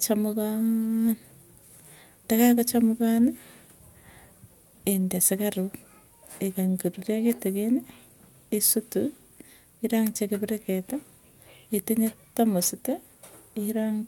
kochamukaan ndakakochamukani inde sukaruk igany koruryo kitikiini, isutu irangchi kipiriketi itinye tamusiti irongchi,